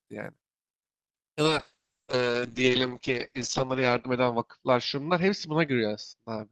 yani. Ya da e, diyelim ki insanlara yardım eden vakıflar şunlar hepsi buna giriyor aslında abi.